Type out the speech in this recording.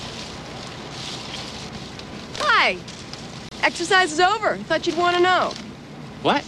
Hey, exercise is over. Thought you'd want to know. What?